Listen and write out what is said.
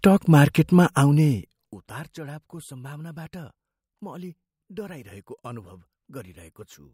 Stock मार्केटमा आउने उतार चढाउको सम्भावनाबाट म अलि डराइरहेको अनुभव गरिरहेको छु।